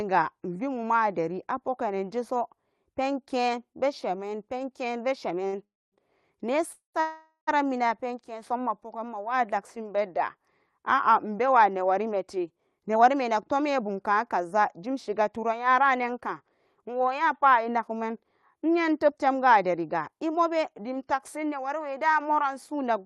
nmvemuma devi a renkenbe puknajiso penken be shement me sa shemen an minan apenkensoga a a nmbawanewari mile vicwame nala jome bumkan kazza nyaran wonyapat arenaguman inteplamatarega amube dem takship wari wedan muran